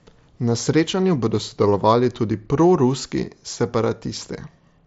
Na srečanju bodo sodelovali tudi proruski separatisti.